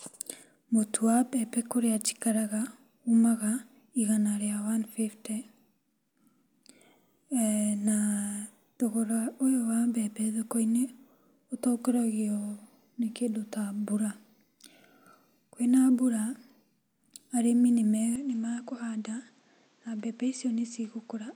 Mũtu wa mbembe kũrĩa njikaraga ũmaga igana rĩa one fifty. Na thogora ũyũ wa mbembe thokoinĩ ũtongoragio nĩ kĩndũ ta mbura. Kwĩna mbura arĩmi nĩmekũhanda na mbembe icio nĩcigũkũra